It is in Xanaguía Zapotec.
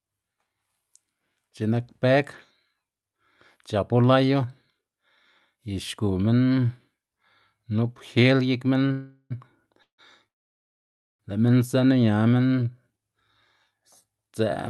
X̱i'k nak bëg c̲h̲apu layu y xgu minn nu'p gel gik minn, lë' minn sdzenu ña minn, dzë'